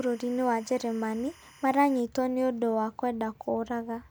bũrũri-inĩ wa Njĩrĩmani, maranyitwo ni ũndũ wa kũenda kũũraga